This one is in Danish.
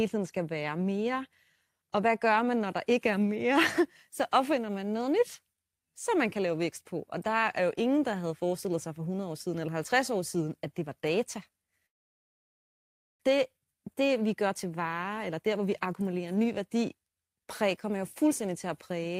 tiden skal være mere. Og hvad gør man, når der ikke er mere? Så opfinder man noget nyt, så man kan lave vækst på. Og der er jo ingen, der havde forestillet sig for 100 år siden eller 50 år siden, at det var data. det, det vi gør til vare, eller der, hvor vi akkumulerer ny værdi, præg, kommer jo fuldstændig til at præge,